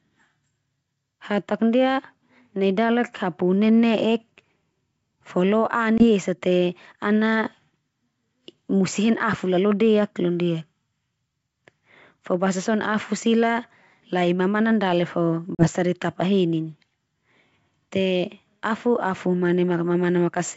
Hatak ndia nai dalek hapu nene'ek fo lo ani esa te ana musi hen afu la lo deak londiak. Fo basa so na afu sila lai mamanan dale fo basa de tapa henin. Te afu-afu manai mamana makase'ek